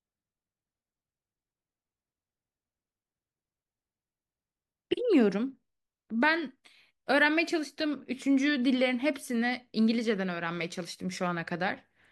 Bilmiyorum. Ben öğrenmeye çalıştım üçüncü dillerin hepsini İngilizceden öğrenmeye çalıştım şu ana kadar.